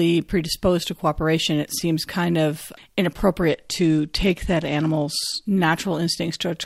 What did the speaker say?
predisposed to cooperation, it seems kind of inappropriate to take that animal's natural instincts towards